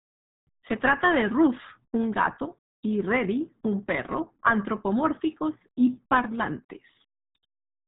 Se trata de Ruff, un gato y Reddy, un perro, antropomórficos y parlantes.